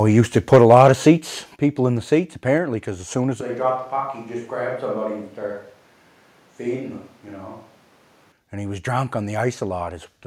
he used to put a lot of seats, people in the seats apparently, because as soon as they dropped the puck, he just grabbed somebody and start feeding them, you know. And he was drunk on the ice a lot, is the